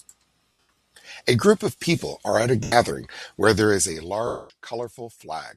A group of people are at a gathering where there is a large colorful flag